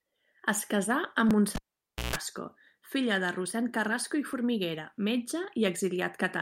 Es casà amb Montserrat Carrasco, filla de Rossend Carrasco i Formiguera, metge i exiliat